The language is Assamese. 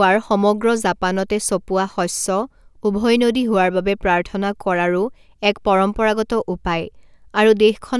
ৱাৰ সমগ্ৰ জাপানতে চপোৱা শস্য উভৈনদী হোৱাৰ বাবে প্ৰাৰ্থনা কৰাৰো এক পৰম্পৰাগত উপায় আৰু দেশখনৰ